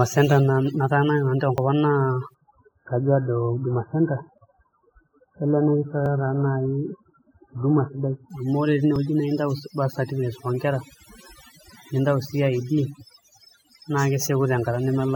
centre nataaniki nanu tenkop ang' naa Kajiado Huduma Centre elee naa kishooyo taa naai huduma sidai amu ore tinewuei naa intau birth certificate oo nkera nintayu sii ID naa kesieku tenkata nemelakua